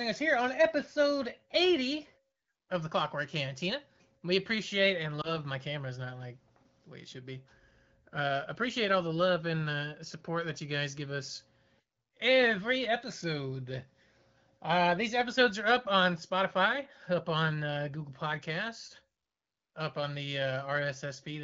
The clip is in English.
us here on episode eighty of the Clockwork Cantina. We appreciate and love. My camera's not like the way it should be. Uh, appreciate all the love and uh, support that you guys give us every episode. Uh, these episodes are up on Spotify, up on uh, Google Podcast, up on the uh, RSS feed